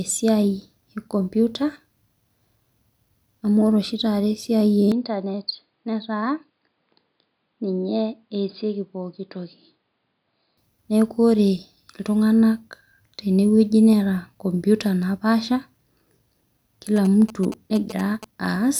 Esiai ekomputa amu ore oshi taata esia e internet netaa ninye easieki pokki toki neaku ore ltunganak teneweuji neeta nkomputa napaasha kila mtu negia aas